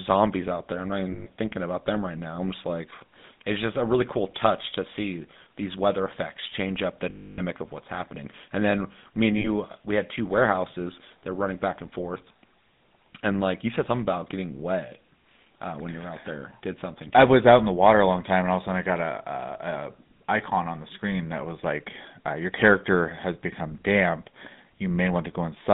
zombies out there i'm not even like thinking about them right now i'm just like it's just a really cool touch to see these weather effects change up the dynamic mm of what's happening and then me and you we had two warehouses they're running back and forth and like you said something about getting wet uh, when you're out there did something i was out in the water a long time and all of a sudden i got a, a, a icon on the screen that was like uh, your character has become damp you may want to go